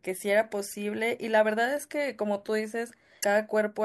que sí era posible, y la verdad es que, como tú dices, cada cuerpo